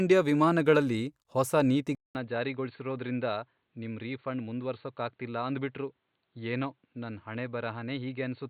India ವಿಮಾನಗಳಲ್ಲಿ ಹೊಸ ನೀತಿಗಳ್ನ ಜಾರಿಗೊಳ್ಸಿರೋದ್ರಿಂದ ನಿಮ್ ರೀಫಂಡ್ ಮುಂದ್ವರ್ಸೋಕಾಗ್ತಿಲ್ಲ ಅಂದ್ಬಿಟ್ರು, ಏನೋ ನನ್ ಹಣೆಬರಹನೇ ಹೀಗೆ ಅನ್ಸತ್ತೆ.